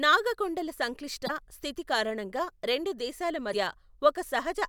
నాగ కొండల సంక్లిష్టత, స్థితి కారణంగా రెండు దేశాల మధ్య ఒక సహజ